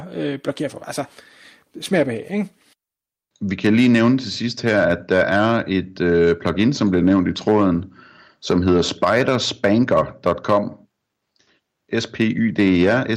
øh, blokerer for. Altså, smag behag, ikke? Vi kan lige nævne til sidst her, at der er et øh, plugin, som blev nævnt i tråden, som hedder spiderspanker.com. s p y d e r